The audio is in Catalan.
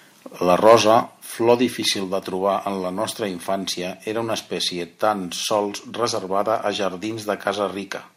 La rosa, flor difícil de trobar en la nostra infància, era una espècie tan sols reservada a jardins de casa rica.